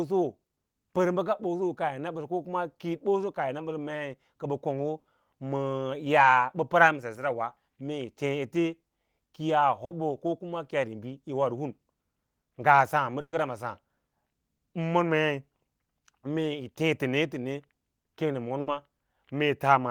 ɓoso pər bəka ɓoso kaah yi na ɓən ko kuma keẽ ɓoso kaah yi na ɓasə mei kə ɓə konggo ma yaa ɓə pəraa sasera wa yiteẽ ete kiyaa hobo ko kauna ki yaa ribi yi wod ham ngaa saã mədkəra ma saã ɓən mon mei mee yi teẽ təne tene keẽno monma mee yitas